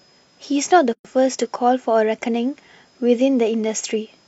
he's not the first to call for a reckoning within the industry